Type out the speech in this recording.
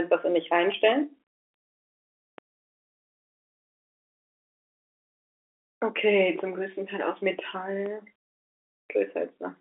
etwas in dich reinstellen? Okay, zum größten Teil aus Metall, größer als eine